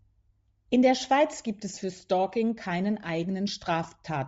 In der Schweiz gibt es für Stalking keinen eigenen Straftatbestand.